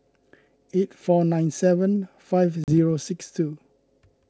eight four nine seven five zero six two